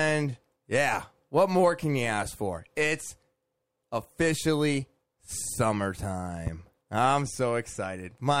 yeah, what more can you ask for? It's officially summertime. I'm so excited. My